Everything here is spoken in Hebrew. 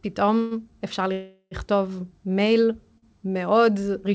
פתאום אפשר לכתוב מייל מאוד